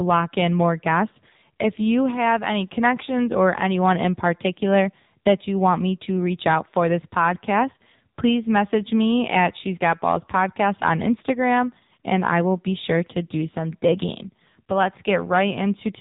lock in more guests. If you have any connections or anyone in particular that you want me to reach out for this podcast, please message me at She's Got Balls Podcast on Instagram, and I will be sure to do some digging. But let's get right into